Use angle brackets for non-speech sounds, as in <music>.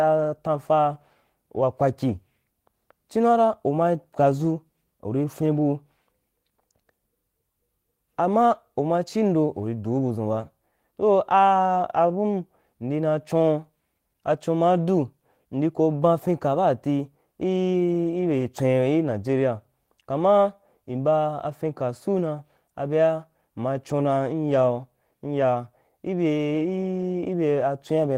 a <hesitation> lemfa vo kwakyi, chinara umai pwadʒu uri fyinbu uma chindo uriduu budʒun ba so a <hesitation> abum m di nai chun achun maa du m ndi ko ban finka baati i <hesitation> be tswen i i <hesitation> nigeria kama i mba finka suu na abea mma ch dan m yue myau i be i <hesitation> ibe tswean be